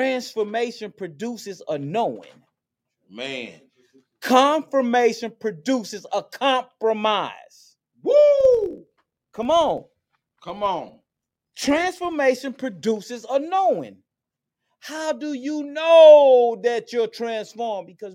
Transformation produces a knowing. Man. Confirmation produces a compromise. Woo! Come on. Come on. Transformation produces a knowing. How do you know that you're transformed? Because,